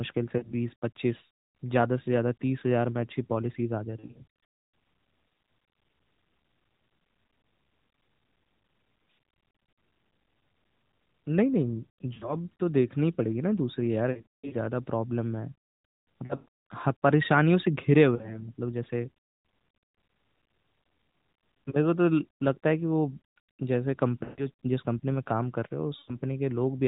मुश्किल से बीस पच्चीस ज़्यादा से ज़्यादा तीस हज़ार में अच्छी पॉलिसीज आ जा रही है नहीं नहीं जॉब तो देखनी पड़ेगी ना दूसरी यार इतनी ज़्यादा प्रॉब्लम है मतलब ह- परेशानियों से घिरे हुए मतलब जैसे मेरे को तो ल- लगता है कि वो जैसे कंपनी जिस कंपनी में काम कर रहे हो उस कंपनी के लोग भी